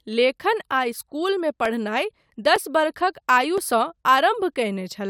लेखन आ इस्कूल मे पढ़नाय दस वर्षक आयुसँ आरम्भ कयने